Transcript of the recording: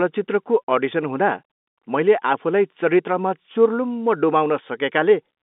चलचित्रको अडिसन हुँदा मैले आफूलाई चरित्रमा चुर्लुम्म डुबाउँन सकेकाले